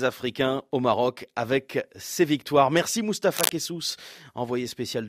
Africains au Maroc avec ses victoires. Merci Mustapha Kessous, envoyé spécial